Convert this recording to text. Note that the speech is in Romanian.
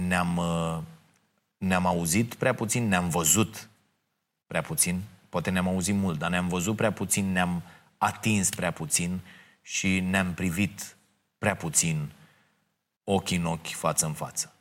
ne-am uh, ne-am auzit prea puțin, ne-am văzut prea puțin, poate ne-am auzit mult, dar ne-am văzut prea puțin, ne-am atins prea puțin și ne-am privit prea puțin ochi în ochi, față în față.